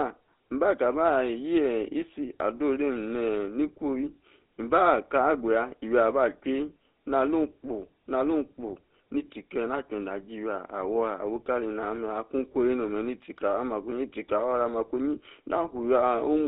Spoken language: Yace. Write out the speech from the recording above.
ka, ba, ayie, isi ado-osim eeh, ikwowi mba kah aguya iwi orr, aba cheyie na, alu, kpu, alu-kpu, netie-kreh na ache-se, aji-iwi-ah awah, rikaleni aya-mem, aku, okwayi, ni, tie-kreh awai, makuyi, ni-tie-kieh awor ora makayi, na,